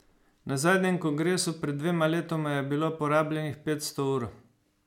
Na zadnjem kongresu pred dvema letoma je bilo porabljenih petsto ur.